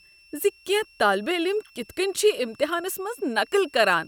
ز کٮ۪نٛہہ طٲلبہ علم کتھ کٔنۍ چھ امتہانس منٛز نقٕل کران۔